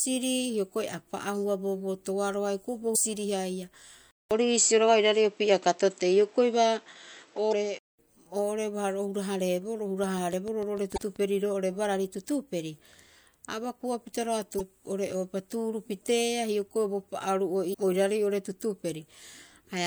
husiri hioko'i a pa'ahua boobootoaroa hioko'i bo husiri haia. Ori iisio roga'a oiraarei opii'a katotei. Hioko'i baa oo'ore oo'ore uaha ro hura- haareboroo hura- haareboroo ro'ore tutuperi roo'ore barari tutuperi. A abakua pita rogaa tuurue oreoopita tuuru piteea hiokoi bopa'a oru'oo Oiraarei oo'ore tutuperi. Haia